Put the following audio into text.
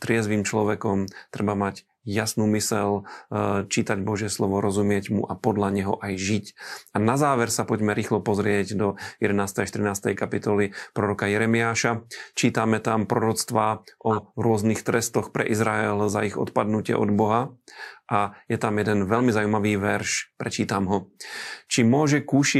triezvým človekom, treba mať jasnú mysel, e, čítať Božie slovo, rozumieť mu a podľa neho aj žiť. A na záver sa poďme rýchlo pozrieť do 11. a 14. kapitoly proroka Jeremiáša. Čítame tam proroctvá o rôznych trestoch pre Izrael za ich odpadnutie od Boha. A je tam jeden veľmi zaujímavý verš, prečítam ho. Či môže kúšiec